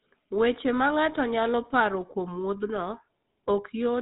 Weche ma ng'ato nyalo paro kuom wuodhno, ok yot